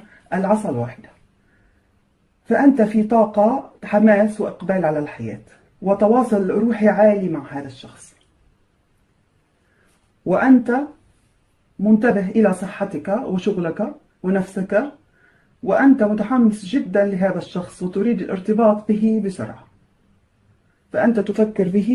العصا الواحدة فأنت في طاقة حماس وإقبال على الحياة وتواصل روحي عالي مع هذا الشخص وأنت منتبه إلى صحتك وشغلك ونفسك وأنت متحمس جدا لهذا الشخص وتريد الارتباط به بسرعة فأنت تفكر به